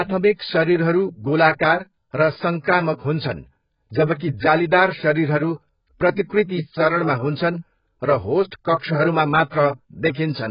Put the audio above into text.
प्राथमिक शरीरहरू गोलाकार र सङ्क्रामक हुन्छन्, जबकि जालीदार शरीरहरू प्रतिकृति चरणमा हुन्छन् र होस्ट कक्षहरूमा मात्र देखिन्छन्।